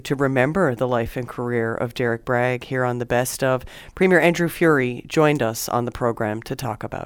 to remember the life and career of Derrick Bragg here on The Best of. Premier Andrew Furey joined us on the program to talk about